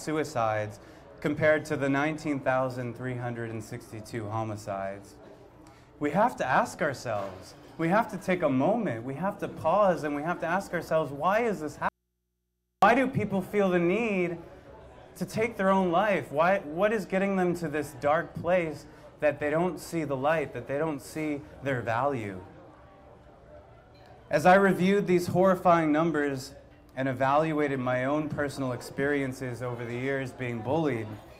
suicides compared to the 19,362 homicides. We have to ask ourselves, we have to take a moment, we have to pause and we have to ask ourselves, why is this Why do people feel the need to take their own life? Why, what is getting them to this dark place that they don't see the light, that they don't see their value. As I reviewed these horrifying numbers and evaluated my own personal experiences over the years being bullied,